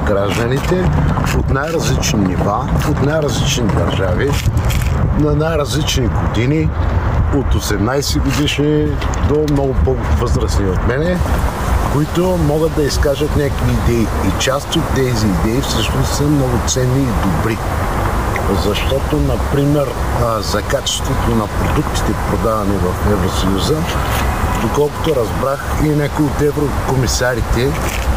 гражданите от най-различни нива, от най-различни държави, на най-различни години, от 18 годишни до много по-възрастни от мене, които могат да изкажат някакви идеи. И част от тези идеи всъщност са много ценни и добри. Защото, например, за качеството на продуктите, продавани в Евросъюза, доколкото разбрах и някои от еврокомисарите